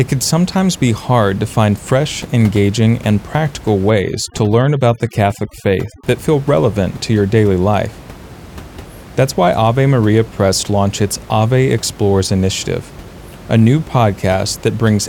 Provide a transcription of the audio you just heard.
could sometimes be hard to find fresh, engaging, and practical ways to learn about the Catholic faith that feel relevant to your daily life. That's why Ave Maria Press launched its Ave Explorers initiative, a new podcast that brings